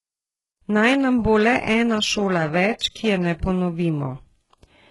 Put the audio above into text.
Naj nam bo le ena šola več, ki je ne ponovimo.